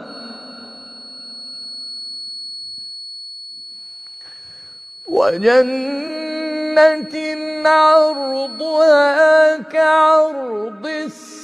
وجنة عرضها كعرض